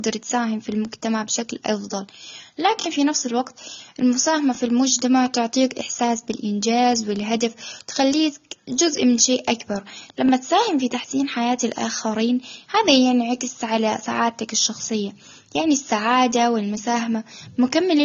تساهم في المجتمع بشكل أفضل، لكن في نفس الوقت المساهمة في المجتمعات تعطيك إحساس بالإنجاز والهدف، تخليك جزء من شيء أكبر، لما تساهم في تحسين حياة الآخرين، هذا ينعكس على سعادتك الشخصية، يعني السعادة والمساهمة مكملين